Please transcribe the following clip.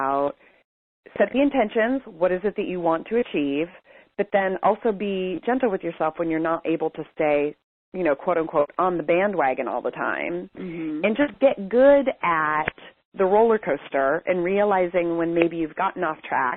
about set the intentions, what is it that you want to achieve, but then also be gentle with yourself when you're not able to stay you know, quote unquote, on the bandwagon all the time, mm-hmm. and just get good at the roller coaster and realizing when maybe you've gotten off track